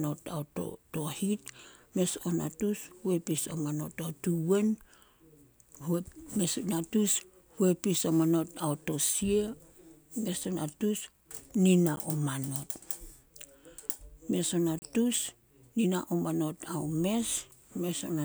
manot ao to- tohit, mes o natus huepis o manot ao tuwen, mes o natus huepis o manot ao tosia, mes o natus nina o manot, mes a natus nina o manot ao mes, mes o